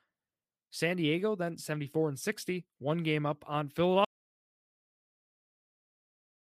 San Diego then 74 and 60, one game up on Philadelphia.